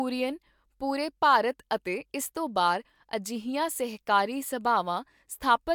ਕੁਰੀਅਨ ਪੂਰੇ ਭਾਰਤ ਅਤੇ ਇਸ ਤੋਂ ਬਾਹਰ ਅਜਿਹੀਆਂ ਸਹਿਕਾਰੀ ਸਭਾਵਾਂ ਸਥਾਪਤ